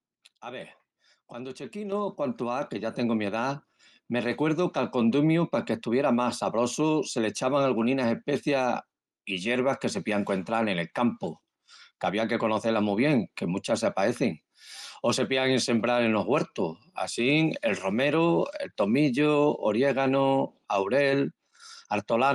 A vel, quandu chequinu, quantu á, que ya tengu mi edá, me recuerdu qu’al condumiu pa qu’estuviera más sabrosu, se l’echavan alguninas especias i yervas que se pían encuentral en el campu. Avía que conocé-las mu bien, que muchas s’apaecin, o se pían sembral enos güertus: assín, el romeru, el tomillu, oriéganu, aurel, artolana,